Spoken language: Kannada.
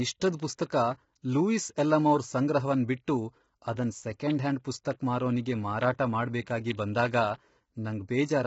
ಇಷ್ಟದ್ ಪುಸ್ತಕ ಲೂಯಿಸ್ ಎಲ್'ಅಮೌರ್ ಸಂಗ್ರಹವನ್ ಬಿಟ್ಟು ಅದನ್ ಸೆಕೆಂಡ್ ಹ್ಯಾಂಡ್ ಪುಸ್ತಕ್ ಮಾರೋನಿಗೆ ಮಾರಾಟ ಮಾಡ್ಬೇಕಾಗಿ ಬಂದಾಗ ನಂಗ್ ಬೇಜಾರಾಯ್ತು.